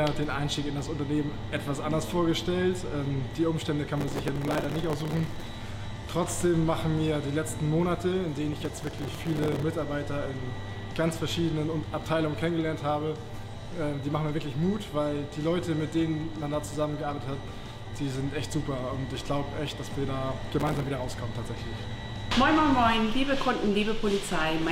den Einstieg in das Unternehmen etwas anders vorgestellt. Ähm, die Umstände kann man sich ja nun leider nicht aussuchen. Trotzdem machen mir die letzten Monate, in denen ich jetzt wirklich viele Mitarbeiter in ganz verschiedenen Abteilungen kennengelernt habe, äh, die machen mir wirklich Mut, weil die Leute, mit denen man da zusammengearbeitet hat, die sind echt super und ich glaube echt, dass wir da gemeinsam wieder rauskommen tatsächlich. Moin Moin Moin, liebe Kunden, liebe Polizei, mein